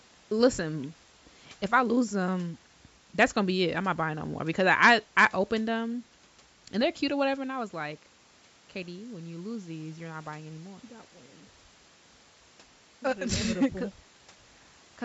Listen, if I lose them, that's gonna be it. I'm not buying no more because I I, opened them and they're cute or whatever, and I was like, Katie, when you lose these, you're not buying anymore. That win. Uh, because